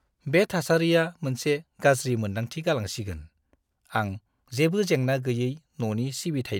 बे थासारिया मोनसे गाज्रि मोनदांथि गालांसिगोन! आं जेबो जेंना-गैयै न'नि सिबिथायनि